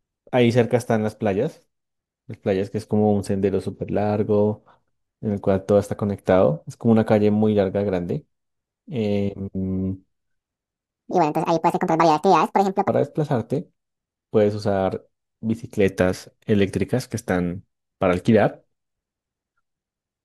ahí cerca están las playas, las playas que es como un sendero súper largo, en el cual todo está conectado. Es como una calle muy larga, grande. Em, y bueno, entonces ahí puedes encontrar variedad de actividades. Por ejemplo, para desplazarte. Puedes usar bicicletas eléctricas que están para alquilar.